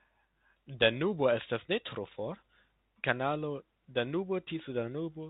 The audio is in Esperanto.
Danubo estas ne tro for, kanalo Danubo-Tiso-Danubo